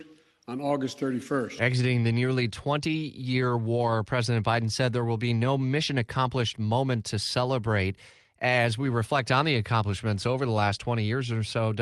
on August 31st. Exiting the nearly 20 year war, President Biden said there will be no mission accomplished moment to celebrate. As we reflect on the accomplishments over the last 20 years or so,